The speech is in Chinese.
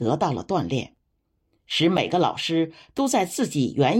得到了锻炼，使每个老师都在自己原